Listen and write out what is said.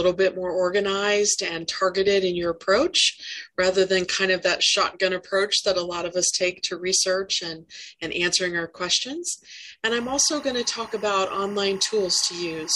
little bit more organized and targeted in your approach rather than kind of that shotgun approach that a lot of us take to research and, and answering our questions. And I'm also going to talk about online tools to use